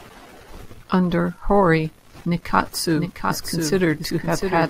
Under Hori, Nikkatsu is considered to have had